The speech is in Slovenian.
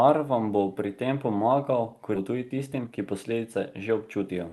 vam bo pri tem pomagal, bo tudi tistim, ki posledice že občutijo.